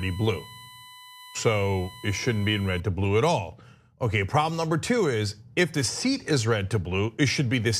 blue. So it shouldn't be in red to blue at all. Okay, problem number two is if the seat is red to blue, it should be the